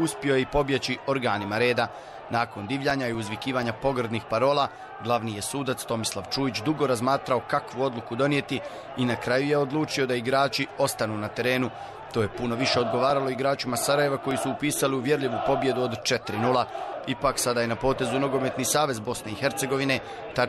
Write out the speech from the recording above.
uspio je i pobjeći organima reda. Nakon divljanja i uzvikivanja pogrdnih parola, glavni je sudac Tomislav Čujić dugo razmatrao kakvu odluku donijeti i na kraju je odlučio da igrači ostanu na terenu. To je puno više odgovaralo igračima Sarajeva koji su upisali uvjerljivu pobjedu od 4-0. Ipak sada je na potezu Nogometni savez Bosne i Hercegovine,